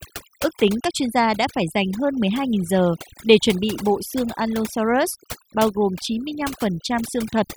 Ước tính các chuyên gia đã phải dành hơn 12.000 giờ để chuẩn bị bộ xương Allosaurus, bao gồm 95% xương thật,